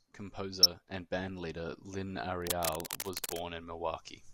composer, and bandleader Lynne Arriale was born in Milwaukee.